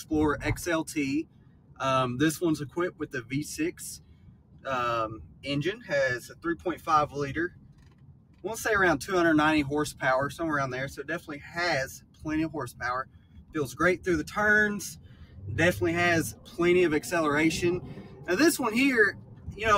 Explorer XLT. Um, this one's equipped with the V6 um, engine, has a 3.5 liter. I want to say around 290 horsepower, somewhere around there. So definitely has plenty of horsepower. Feels great through the turns. Definitely has plenty of acceleration. Now this one here, you know,